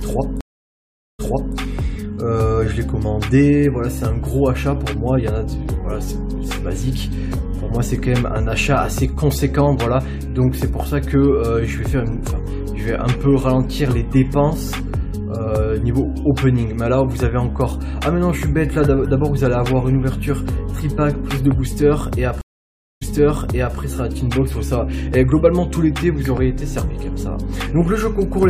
EB3. je l'ai commandé, voilà c'est un gros achat pour moi, il y en a, voilà, basique. Pour moi, c'est quand même un achat assez conséquent, voilà. Donc c'est pour ça que euh, je vais faire, une, je vais un peu ralentir les dépenses euh, niveau opening. Mais là, vous avez encore. Ah, mais non, je suis bête là. D'abord, vous allez avoir une ouverture pack, plus de booster et après sera la box ou ça. Et globalement tout l'été vous aurez été servi comme ça. Donc le jeu concours